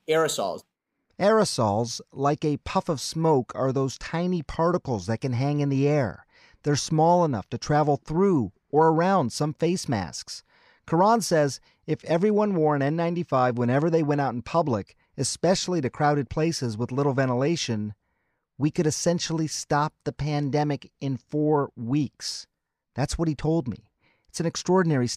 aerosols. Aerosols, like a puff of smoke, are those tiny particles that can hang in the air. They're small enough to travel through or around some face masks. Karan says if everyone wore an N95 whenever they went out in public, especially to crowded places with little ventilation, we could essentially stop the pandemic in four weeks. That's what he told me. It's an extraordinary